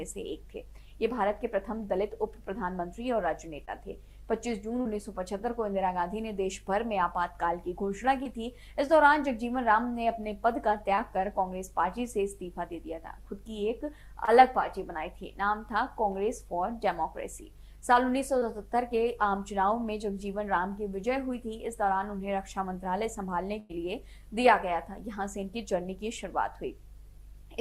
से एक थे ये भारत के प्रथम दलित उप प्रधानमंत्री और राजनेता थे 25 जून उन्नीस को इंदिरा गांधी ने देश भर में आपातकाल की घोषणा की थी इस दौरान जगजीवन राम ने अपने पद का त्याग कर कांग्रेस पार्टी से इस्तीफा दे दिया था खुद की एक अलग पार्टी बनाई थी नाम था कांग्रेस फॉर डेमोक्रेसी साल उन्नीस के आम चुनाव में जगजीवन राम की विजय हुई थी इस दौरान उन्हें रक्षा मंत्रालय संभालने के लिए दिया गया था यहाँ से इनकी जर्नी की शुरुआत हुई